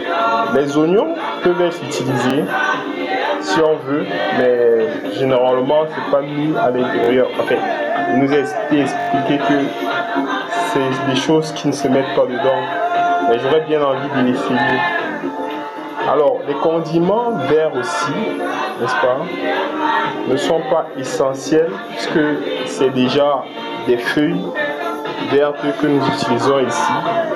les oignons peuvent être utilisés si on veut, mais généralement, c'est pas mis à l'intérieur. En fait, il nous a expliqué que c'est des choses qui ne se mettent pas dedans. Mais j'aurais bien envie de les l'essayer. Alors, les condiments verts aussi, n'est-ce pas, ne sont pas essentiels puisque c'est déjà des feuilles vertes que nous utilisons ici